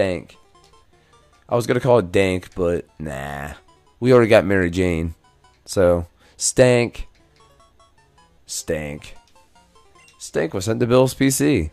Stank. I was going to call it Dank, but nah. We already got Mary Jane. So, Stank. Stank. Stank was sent to Bill's PC.